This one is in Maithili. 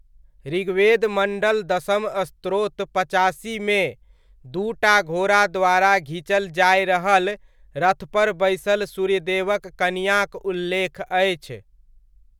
ऋग्वेद मण्डल दसम स्त्रोत्र पचासीमे, दू टा घोड़ा द्वारा घीचल जाय रहल रथपर बैसल सूर्यदेवक कनियाँक उल्लेख अछि।